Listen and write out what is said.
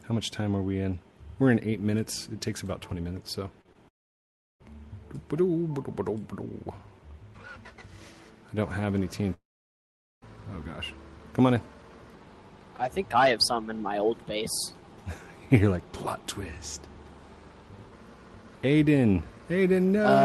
how much time are we in? We're in eight minutes. It takes about twenty minutes, so. I don't have any TNT Oh gosh, come on in. I think I have some in my old base. You're like plot twist. Aiden, Aiden, no.